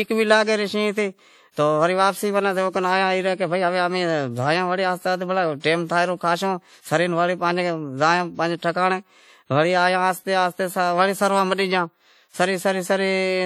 وری واپسی جیووکر آیا کی بھائی ہوے آپیں دہایا ٓں، آہستے آہستے وڑے ٹیم تھائے رہیو خاشو سرے ورے زائیں پانجے ٹھکانڑے وری آیا آہستے آہستے وری سرواں مٹی گیا۔ سری سری